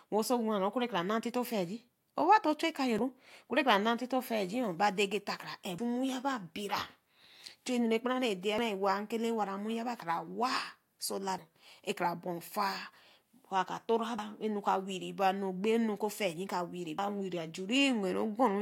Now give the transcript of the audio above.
oso wen oku ɛke kra naa ntito ofiijii robaba to chu ɛka-oh dor-ɛh oku kra naa ntito ofiijii be a dae gita kra ebo chu mu yaba bira chu enu ke kpara re ɛ'dae sa kpara ɛwa nkele waramo yaba kra wa oso lari-o we kra baa ofaa ofaa ka tora baa we enu ka weri-ɛh ba enu gbanu oku ofiijii ka werri ba werri ajuri weh ogbonu-ɛh